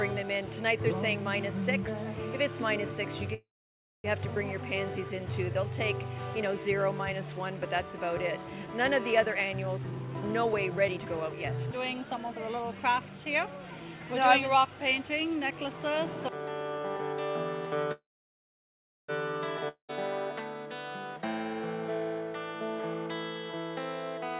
bring them in. Tonight they're saying minus six. If it's minus six, you have to bring your pansies in too. They'll take, you know, zero, minus one, but that's about it. None of the other annuals, no way ready to go out yet. Doing some of the little crafts here. We're so doing rock painting, necklaces. So